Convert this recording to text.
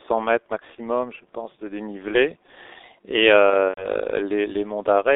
cents mètres maximum, je pense, de dénivelé. Et euh, les, les monts d'arrêt,